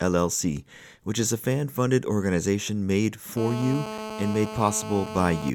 LLC, which is a fan funded organization made for you and made possible by you